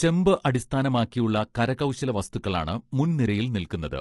ചെമ്പ് അടിസ്ഥാനമാക്കിയുള്ള കരകൗശലവസ്തുക്കളാണ് മുൻനിരയിൽ നില്ക്കുന്നത്